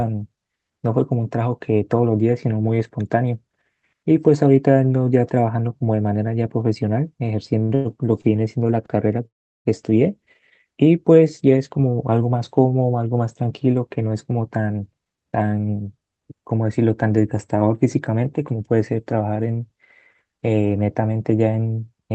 tan, no fue como un trabajo que todos los días, sino muy espontáneo. Y pues ahorita ando ya trabajando como de manera ya profesional, ejerciendo lo que viene siendo la carrera que estudié. Y pues ya es como algo más cómodo, algo más tranquilo, que no es como tan, tan, ¿cómo decirlo?, tan desgastador físicamente como puede ser trabajar en, eh, netamente ya en,